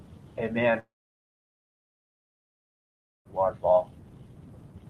A man waterfall.